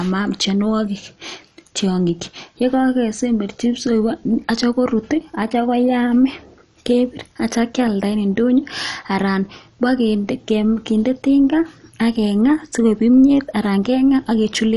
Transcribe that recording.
maam tiongik. Ye kakesemberchi atyo koruut atyo koyam kepiir atyo kealda eng indonyo anan ipkinde tinga ak ipkengaa sikoip kimnyet anan kengaa akechule